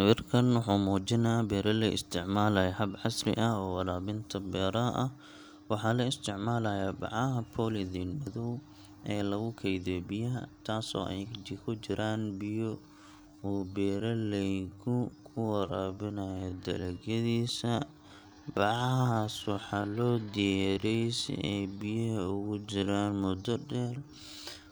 Sawirkan wuxuu muujinayaa beeraley isticmaalaya hab casri ah oo waraabinta beeraha ah. Waxaa la isticmaalayaa bacaha polythene madow oo lagu keydiyo biyaha, taasoo ay ku jiraan biyo uu beeraleygu ku waraabinayo dalagyadiisa. Bacahaas waxaa loo diyaariyey si ay biyaha ugu jiraan muddo dheer,